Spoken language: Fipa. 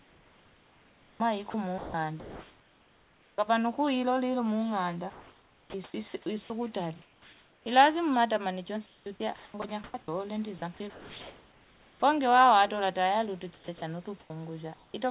Umayiku munganda. Gabanuku hilo hilo munganda. Yusugutari. Ilazimu madama nijua situtia. Mgonyakatu olendi zampirushi. Kongiwa wadola tayalu. Uchitachanutu punguja. Idofa